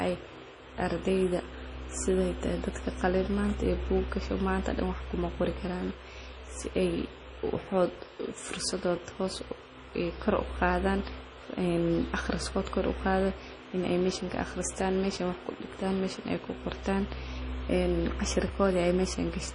kaanfacayo , manto dhan wax maqori kan , wa shaqo in carurta meshan kaaqristan , kuqortan ,een cashirkodi meshan